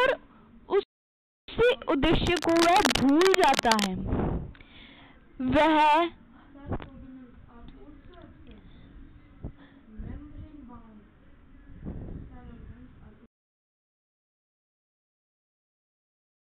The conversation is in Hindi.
और उसी उद्देश्य को वह भूल जाता है वह